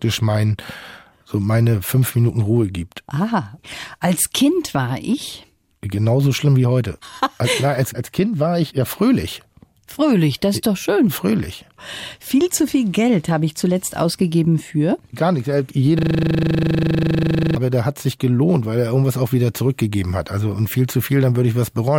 mein, so meine fünf Minuten Ruhe gibt. Ah, als Kind war ich. Genauso schlimm wie heute. Als, als, als Kind war ich ja fröhlich. Fröhlich, das ist doch schön. Fröhlich. Viel zu viel Geld habe ich zuletzt ausgegeben für? Gar nicht. Äh, jeder habe, der hat sich gelohnt, weil er irgendwas auch wieder zurückgegeben hat. Also und viel zu viel, dann würde ich was bereuen